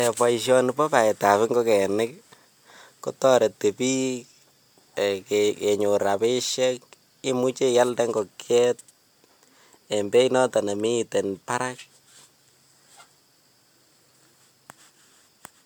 Eeh boishoni boo baetab ing'okenik kotoreti biik eeh kenyor rabishek, imuche ialde ing'okiet en beit noton nemiten barak,